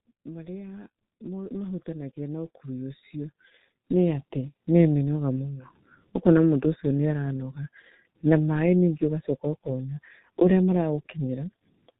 marĩa mahutanagia na ũkuui ũcio, nĩ atĩ me minoga mũno. Ũkona mũndũ ũcio nĩaranoga, na maaĩ ningĩ ũgacoka ũkona, ũrĩa maragũkinyĩra,